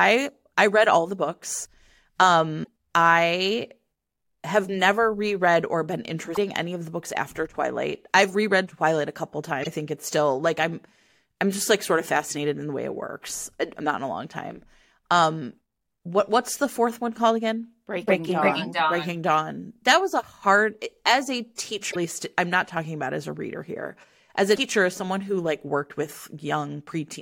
I I read all the books. Um, I have never reread or been interested rereading any of the books after Twilight. I've reread Twilight a couple times. think it's still like I'm I'm just like sort of fascinated in the way it works. I'm uh, not in a long time. Um what what's the fourth one called again? Breaking, Breaking, Dawn. Breaking Dawn. Breaking Dawn. That was a hard as a teacher. really st- I'm not talking about as a reader here as a teacher, as someone who like worked with young preteen,